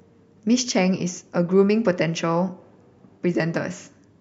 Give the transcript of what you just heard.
Miss Chang is a grooming potential presenters